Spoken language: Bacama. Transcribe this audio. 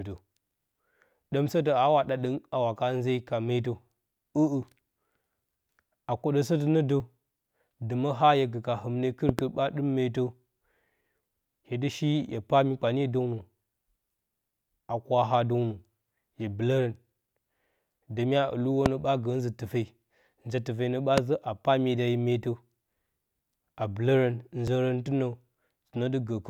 ɗəm sətə a wa ɗa ɗəng a waka nze ke meet ə'ə a kwoɗəsətə nə də, ɗə mə har hye gəka hɨmne kɨrkɨr, ɓə ɗɨm meetə, hye dɨ shi a pag mi- kpanye dəwnə a hwa kwawa dəwnə hye bɨlərən də mya hu wonə ɓa gə nzə tɨpe, nzə-tɨfenə ɓaa zə a paa mye da yo meetə a bɨlərə, nzərə tinə nə dɨ gə